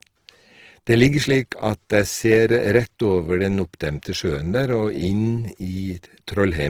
Det ligger slik at jeg ser rett over den oppdemte sjøen der og inn i t Trollheimen.